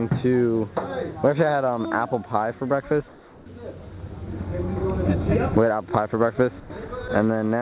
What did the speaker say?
to, we actually had um, apple pie for breakfast. We had apple pie for breakfast. And then